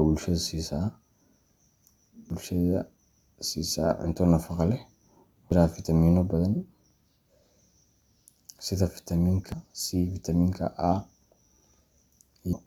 bulshada siisaa cunto nafaqo leh. jira fitamiinno badan sida Vitaminka C, Vitaminka A,